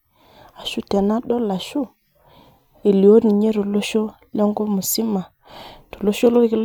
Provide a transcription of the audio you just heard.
ashu tenadol ashu elio ninye, tolosho lenkop msima tolosho lonkila